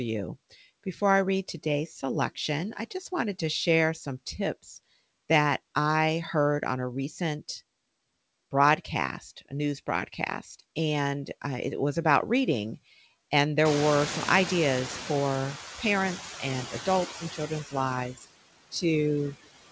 You. Before I read today's selection, I just wanted to share some tips that I heard on a recent broadcast, a news broadcast, and uh, it was about reading. And there were some ideas for parents and adults in children's lives to